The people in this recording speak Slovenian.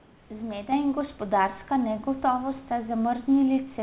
Zmeda in gospodarska negotovost sta zamrznili celo